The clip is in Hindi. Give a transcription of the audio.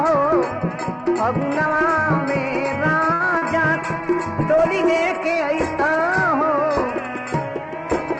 हो अगुनवा में राजा डोली लेके ऐता